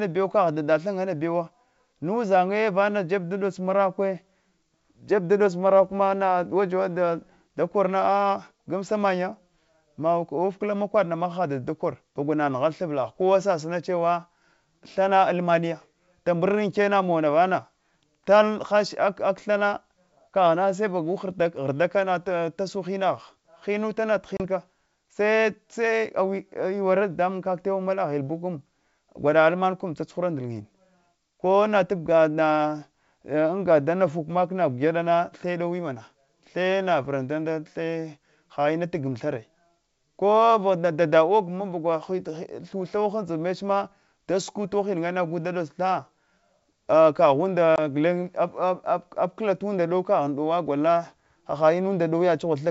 buka dada tha ngana bewa natha ushannye nana jeb dadots marakwe jeb dadots marakuma na waja wajal dakaral a gumsa manye ma aufkal makwada ma mahahad dadadunda da kor bagwa nanghal tha avlagha kowa sasinachewa thana almaniya kamar ankena nanuwa vana tala hasha kay thana kaghna base bagu ghrdak tash hina gha hinnuta na hinka se se au- auluwere dafamun kak tawan male ala ghyebu gwada alman kan tsatsuhura anddnyine kona tabga anga da nafukana gu gyaddana the dowi mana the the na vradandan the ha ina tagam the re kova dada ogo bagwa thuths who andzu meche ma da suku tu ohin gu da dots tha a kaghhunda guland ap ap apkala tunda dou kaghan dawa golna ha haul mund da dowi yad chugh